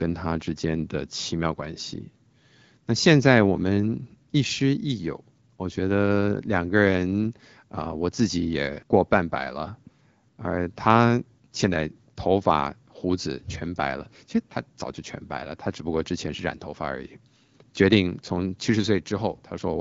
跟他之间的奇妙关系。那现在我们亦师亦友，我觉得两个人啊，我自己也过半百了，而他现在头发胡子全白了，其实他早就全白了，他只不过之前是染头发而已。决定从七十岁之后，他说我